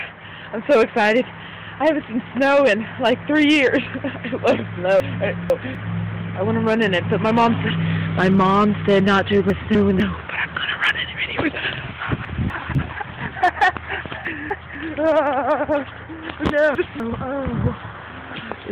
I'm so excited. I haven't seen snow in like three years. I love snow. I, I want to run in it, but my mom said my mom said not to ruin the snow, but I'm gonna run in it anyway. uh, ah, the snow. Oh